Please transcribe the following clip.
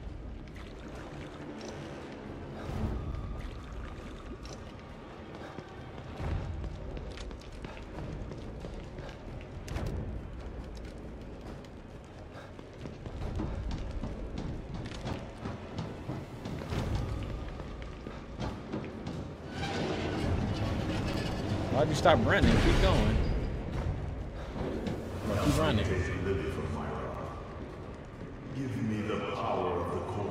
you stop running, keep going. Well, keep running. Give me the power of the